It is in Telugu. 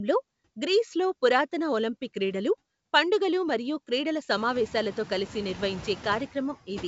గ్రీస్లో పురాతన ఒలింపిక్ క్రీడలు, పండుగలు మరియు క్రీడల సమావేశాలతో కలిసి నిర్వహించే కార్యక్రమం ఇది.